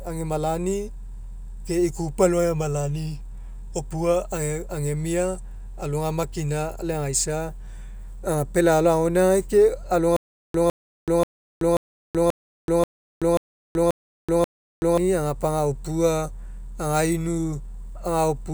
agemalani ke ikupu alo agemalani opua age agemia alogama kina lai agaisa agapealai agao agoainagai ke alogama agapa agaopua againu agaopua